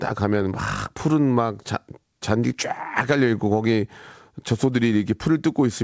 딱 가면 막 푸른 막 자, 잔디 쫙 깔려있고, 거기 젖소들이 이렇게 풀을 뜯고